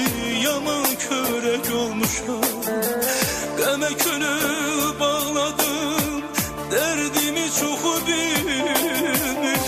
Yaman kövrək olmuşam Qəmə könül